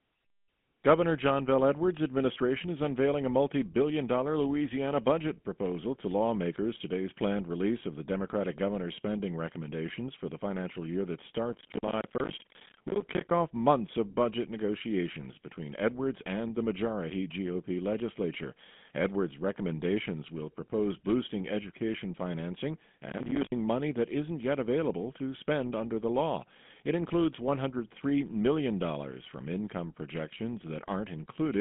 Governor John Bell Edwards' administration is unveiling a multi billion dollar Louisiana budget proposal to lawmakers. Today's planned release of the Democratic governor's spending recommendations for the financial year that starts July 1st will kick off months of budget negotiations between Edwards and the majority GOP legislature. Edwards' recommendations will propose boosting education financing and using money that isn't yet available to spend under the law. It includes $103 million from income projections that aren't included